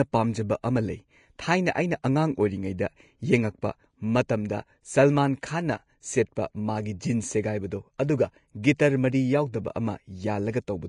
ꯄꯥꯝꯖꯕ ꯑꯃ ꯂꯩ꯫ ꯊꯥꯏꯅ ꯑꯩꯅ ꯑꯉꯥꯡ ꯑꯣꯏꯔꯤꯉꯩꯗ ꯌꯦꯡꯉꯛꯄ ꯃꯇꯝꯗ ꯁꯜꯃꯥꯟ ꯈꯥꯟꯅ ꯁꯦꯠꯄ ꯃꯥꯒꯤ ꯖꯤꯟꯁ ꯁꯦꯒꯥꯏꯕꯗꯣ ꯑꯗꯨꯒ ꯒꯤꯇꯔ ꯃꯔꯤ ꯌꯥꯎꯗꯕ ꯑꯃ ꯌꯥꯜꯂꯒ ꯇꯧꯕꯗꯣ